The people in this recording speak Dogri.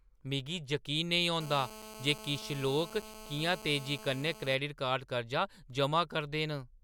मिगी जकीन निं औंदा जे किश लोक किʼयां तेजी कन्नै क्रैडिट कार्ड कर्जा जमा करदे न।